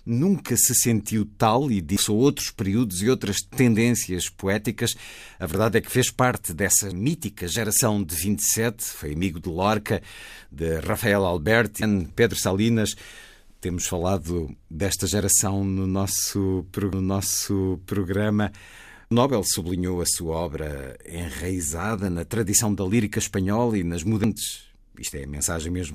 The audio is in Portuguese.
nunca se sentiu tal e disse-o Atravessou outros períodos e outras tendências poéticas. A verdade é que fez parte dessa mítica geração de 27, foi amigo de Lorca, de Rafael Alberti, Guillén, Pedro Salinas. Temos falado desta geração no nosso programa. Nobel sublinhou a sua obra enraizada na tradição da lírica espanhola e nas modernas correntes. Isto é a mensagem mesmo